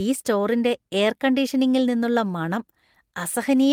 ഈ സ്റ്റോറിന്‍റെ എയർ കണ്ടീഷനിംഗിൽ നിന്നുള്ള മണം അസഹനീയമാണ്.